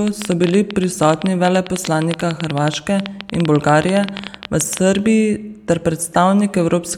so bili prisotni veleposlanika Hrvaške in Bolgarije v Srbiji ter predstavnik Evropske